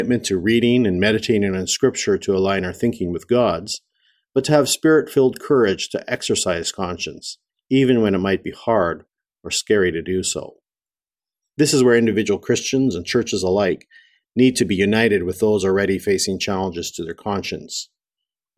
commitment to reading and meditating on Scripture to align our thinking with God's, but to have spirit filled courage to exercise conscience, even when it might be hard or scary to do so. This is where individual Christians and churches alike need to be united with those already facing challenges to their conscience.